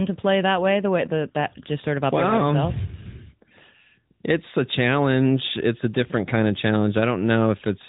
to play that way? The way that that just sort of up well, there by yourself. It's a challenge. It's a different kind of challenge. I don't know if it's